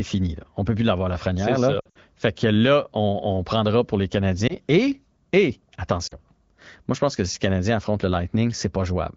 fini. On On peut plus l'avoir à la franière. C'est Ça. Fait que là, on, prendra pour les Canadiens. Et, et, attention, moi, je pense que si le Canadien affronte le Lightning, c'est pas jouable.